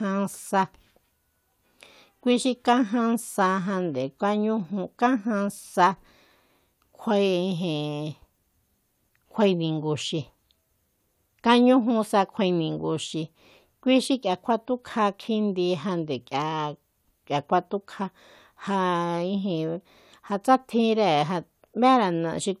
sa kui xi kajan sa jande kañuju kajan sa kjuae ijin kjuae ninguxi kañuju sa kjuae ninguxi kui xi k'ia kua tukja kjindijande kía- k'ia kua tukja ja ijin ja tsa tjinre ja b'ére xukú